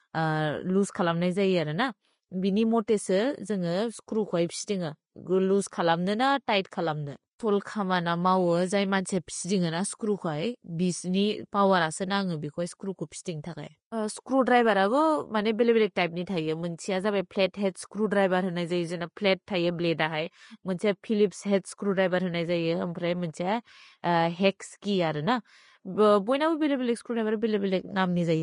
लूसे चोलुम्न् न इज इअ रन। भिनि मोतेसे, जेन्गे स्च्रेव् को है पिश्दिन्ग, लूसे चोलुम्न् देन, तिघ्त् चोलुम्न् देन। तोल् खमन, मौअ, जै मन्छे पिश्दिन्ग न स्च्रेव् को है, बिस्नि पवर् अस, नन्ग बिको है, स्च्रेव् को पिश्दिन्ग् थकैअ। स्च्रेव्द्रिवेर हो, मने बिले-बिलेक् त्य्पे निथ इअ, मेन्से इअज बे फ्लत्-हेअद् स्च्रेव्द्रिवेर न इज इअ, जेने फ्लत् थैअ ब्लदेअ है, मेन्से फिल्लिप्स् हेअद् स्च्रेव्द्रिवेर न इज इअ, अम् प्रए, मेन्से हेक्स् केय रन। भोइन हो बिले-बिलेक् स्च्रेव्द्रिवेर, बोइन हो बिले-बिलेक् नम् न इज